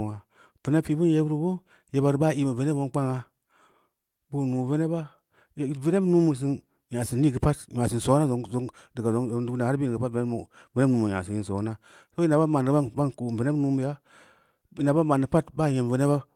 nuengna, veneb pi, bin yebureu boo yeba reu baa o’ bu veneb mung kpangna, boo nuu veneba, veneb nuun beu sin, nya sin nil geu pad ma sin soona zong duniya ni har bineu geu pad veneb nuuong nya sin in soona, beu ina ba man neu baa ko’n veneb nuun beya, ina baa ma’n neu pad baa nyem veneba,